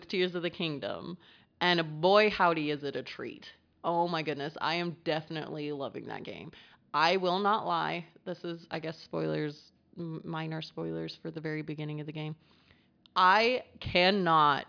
Tears of the Kingdom. And boy, howdy, is it a treat. Oh my goodness. I am definitely loving that game. I will not lie. This is, I guess, spoilers, minor spoilers for the very beginning of the game. I cannot,